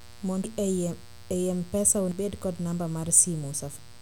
mondo ei mpesa ibed kod namba mar simu safaricom